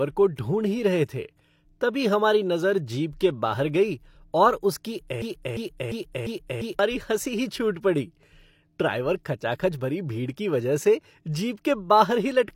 को ढूंढ ही रहे थे, तभी हमारी नज़र जीप के बाहर गई और उसकी ऐसी हमारी हँसी ही छूट पड़ी, ड्राइवर खचाखच भरी भीड़ की वजह से जीप के बाहर ही लटका